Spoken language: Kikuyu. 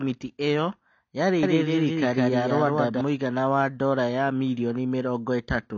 ngirimiti ĩyo yarĩire thirikari ya Ruanda mũigana wa ndola ya mirioni mĩrongo-ĩtatũ.